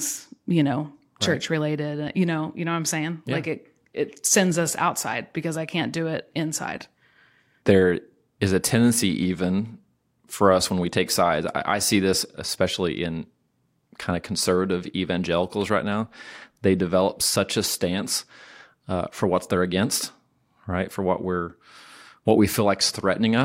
you know church right. related you know you know what i'm saying yeah. like it it sends us outside because i can't do it inside there is a tendency even for us when we take sides. I, I see this especially in kind of conservative evangelicals right now. They develop such a stance uh, for what they're against, right? For what we're what we feel like is threatening